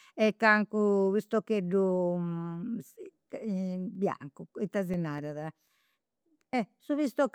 e calincunu pistocheddu biancu, ita si narat, su pistocu